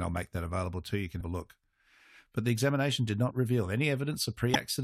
I'll make that available to you. You can a look but the examination did not reveal any evidence of pre accident